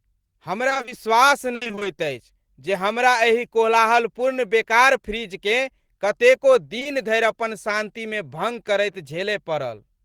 हमरा विश्वास नहि होइत अछि जे हमरा एहि कोलाहलपूर्ण बेकार फ्रिजकेँ कतेको दिन धरि अपन शान्तिमे भङ्ग करैत झेलय पड़ल।